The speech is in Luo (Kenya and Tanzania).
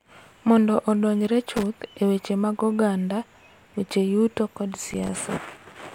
Mondo odonjre chuth e weche mag oganda, weche yuto, kod siasa.